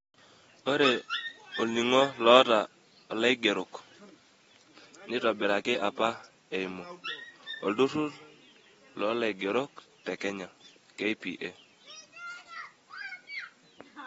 Ore olning'o loota olaigerok, neitobiraki apa eimu, Olturrur loolaigerok te Kenya (KPA).